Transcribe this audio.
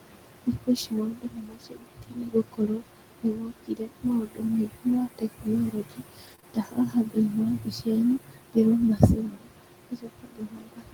Thikũ ici maũndũ nĩ macenjetie nĩ gũkorwo nĩ gwokire maũndũ maingĩ ma tekinoronjĩ, ta haha thĩinĩ wa mbica ĩno, ndĩrona solar, ngacoka ngona baketi